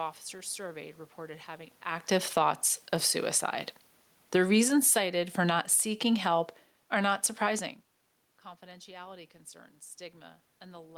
officers surveyed reported having active thoughts of suicide. The reasons cited for not seeking help are not surprising confidentiality concerns, stigma, and the